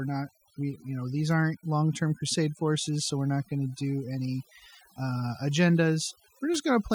not we you know these aren't long-term crusade forces so we're not going to do any uh, agendas we're just going to play